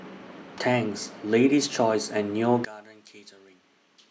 Tangs Lady's Choice and Neo Garden Catering